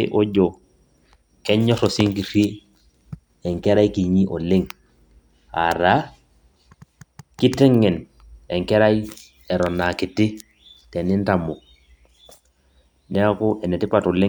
ojo, kenyor osinkirri enkerai kinyi oleng. Ataa, kiteng'en enkerai eton akiti tenintamok. Neeku enetipat oleng